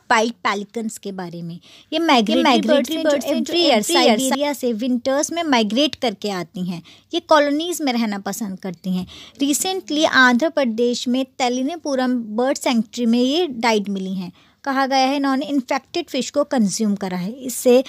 पाइट पैलिकन्स के बारे में ये माइग्रेटरी बर्ड्स हैं जो एवरी ईयर साइबेरिया से विंटर्स में माइग्रेट करके आती हैं ये कॉलोनीज़ में रहना पसंद करती हैं रिसेंटली आंध्र प्रदेश में तेलिनेपुरम बर्ड सेंचुरी में ये डाइट मिली हैं कहा गया है इन्होंने इन्फेक्टेड फिश को कंज्यूम करा है इससे